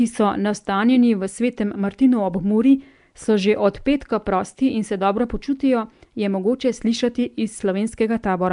ki so nastanjeni v Svetem Martinu ob Muri, so že od petka prosti in se dobro počutijo, je mogoče slišati iz slovenskega tabora.